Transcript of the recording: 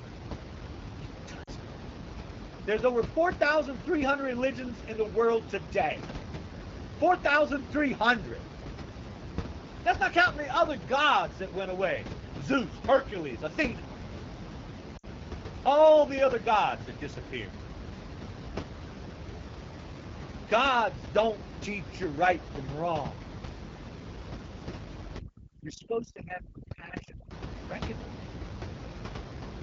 dozen. There's over 4,300 religions in the world today. 4,300. That's not counting the other gods that went away Zeus, Hercules, Athena. All the other gods that disappeared. Gods don't teach you right from wrong. You're supposed to have compassion and recognize right from wrong.